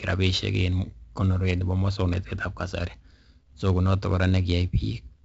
rbaishek en muswaknatet nebo kasari, so konoto kora nakiyai biik